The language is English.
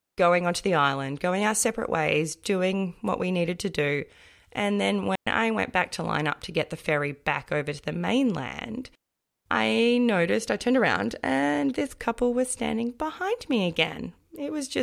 going onto the island, going our separate ways, doing what we needed to do. And then when I went back to line up to get the ferry back over to the mainland, I noticed, I turned around, and this couple was standing behind me again. It was just